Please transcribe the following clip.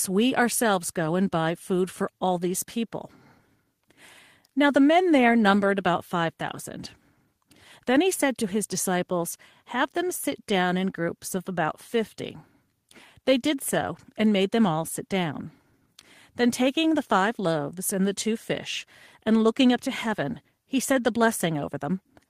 we ourselves go and buy food for all these people. Now the men there numbered about 5,000. Then he said to his disciples, Have them sit down in groups of about fifty. They did so, and made them all sit down. Then taking the five loaves and the two fish, and looking up to heaven, he said the blessing over them,